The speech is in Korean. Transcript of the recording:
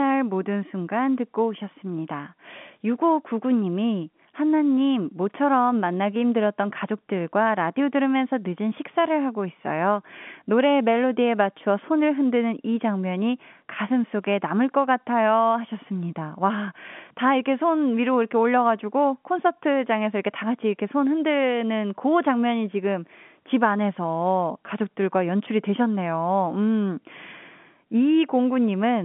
날 모든 순간 듣고 오셨습니다. 6599님이 하나님 모처럼 만나기 힘들었던 가족들과 라디오 들으면서 늦은 식사를 하고 있어요. 노래의 멜로디에 맞추어 손을 흔드는 이 장면이 가슴 속에 남을 것 같아요. 하셨습니다. 와, 다 이렇게 손 위로 이렇게 올려가지고 콘서트장에서 이렇게 다 같이 이렇게 손 흔드는 그 장면이 지금 집 안에서 가족들과 연출이 되셨네요. 음. 이공구님은